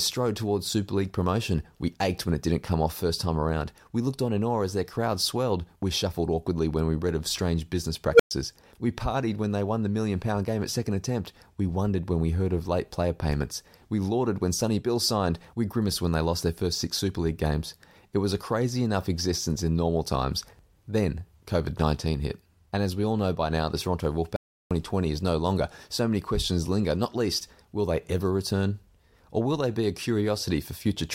strode towards Super League promotion. We ached when it didn't come off first time around. We looked on in awe as their crowd swelled. We shuffled awkwardly when we read of strange business practices. We partied when they won the million pound game at second attempt. We wondered when we heard of late player payments. We lauded when Sonny Bill signed. We grimaced when they lost their first six Super League games. It was a crazy enough existence in normal times. Then COVID 19 hit. And as we all know by now, the Toronto Wolfpack 2020 is no longer. So many questions linger, not least, will they ever return? Or will they be a curiosity for future